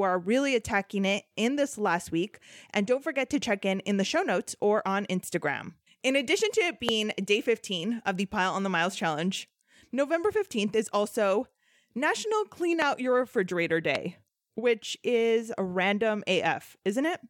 are really attacking it in this last week. And don't forget to check in in the show notes or on Instagram. In addition to it being day 15 of the Pile on the Miles challenge, November 15th is also National Clean Out Your Refrigerator Day, which is a random AF, isn't it?